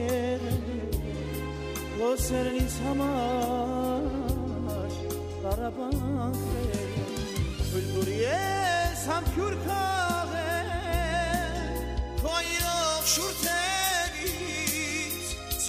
եղել քո սերը ինձ համար տարապանք բերել Հուլդուրի ես համքյուր քան շուրթերից